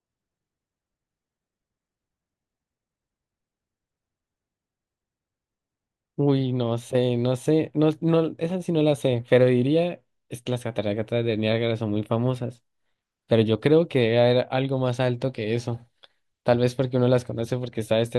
Uy, no sé, no sé, no, no, esa sí no la sé, pero diría, es que las cataratas de Niágara son muy famosas, pero yo creo que debe haber algo más alto que eso. Tal vez porque uno las conoce porque está de este